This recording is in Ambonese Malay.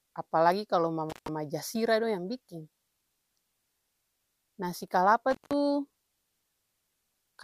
apalagi kalu mama-mama jasirah dong yang biking. Nasi kalapa tuh